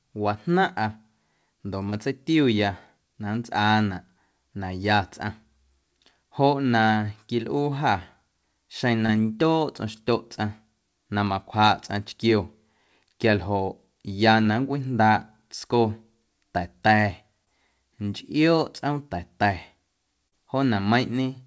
wajnaⁿꞌa ndoꞌ na matseitiuya na nntsꞌaanaꞌ na ya tsꞌaⁿ joꞌ na quilꞌuu jâ xeⁿ na ndyooꞌ tsꞌom xtyoꞌ tsꞌaⁿ na macwjaꞌ tsꞌaⁿ chquio quialjoꞌ ya na nncwijndaaꞌ tsco ta̱ta̱, nchꞌiooꞌ tsꞌoom ta̱ta̱ joo naⁿmeiⁿꞌñe